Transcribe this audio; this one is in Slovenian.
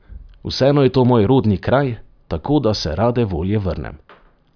Vseeno je to moj rodni kraj, tako, da se rade volje vrnem.